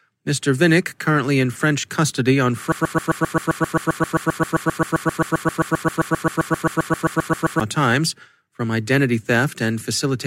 Mr. Vinnik, currently in French custody on fraud Times, from identity theft and facilitating